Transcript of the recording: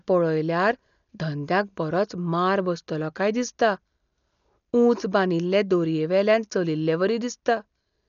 पळयल्यार धंद्याक बरोच मार बसतलो काय दिसता. ऊंच बांदिल्ले दोरयेवेल्यान चलिल्लेवरी दिसता.